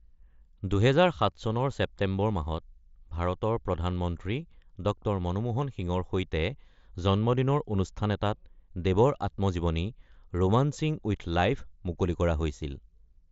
২০০৭ চনৰ ছেপ্টেম্বৰ মাহত ভাৰতৰ প্ৰধানমন্ত্ৰী ড০ মনমোহন সিঙৰ সৈতে জন্মদিনৰ অনুষ্ঠান এটাত দেৱৰ আত্মজীৱনী ‘ৰোমান্সিং উইথ লাইফ’ মুকলি কৰা হৈছিল।